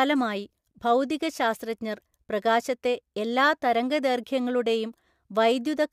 വിശാലമായി, ഭൗതികശാസ്ത്രജ്ഞർ പ്രകാശത്തെ എല്ലാ തരംഗദൈർഘ്യങ്ങളുടെയും വൈദ്യുതകാന്തിക